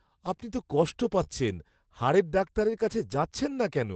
আপনি তো কষ্ট পাচ্ছেন। হাড়ের ডাক্তারের কাছে যাচ্ছেন না কেন?